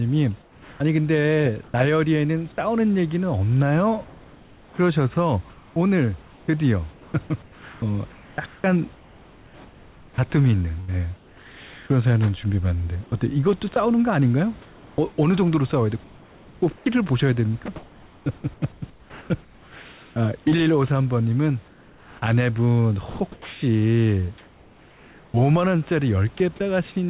아니 근데 다이어리에는 싸우는 얘기는 없나요? 그러셔서 오늘 드디어 어 약간 다툼이 있는 예. 그런 사연을 준비해봤는데 어때 이것도 싸우는 거 아닌가요? 어, 어느 정도로 싸워야 돼? 꼭 피를 보셔야 됩니까? 아, 1153번님은 아내분 혹시 5만 원짜리 10개 빼가신